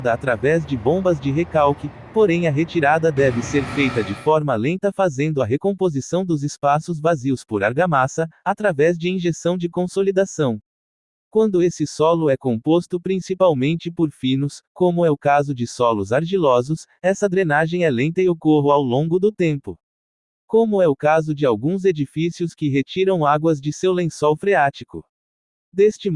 através de bombas de recalque, porém a retirada deve ser feita de forma lenta fazendo a recomposição dos espaços vazios por argamassa, através de injeção de consolidação. Quando esse solo é composto principalmente por finos, como é o caso de solos argilosos, essa drenagem é lenta e ocorre ao longo do tempo. Como é o caso de alguns edifícios que retiram águas de seu lençol freático. Deste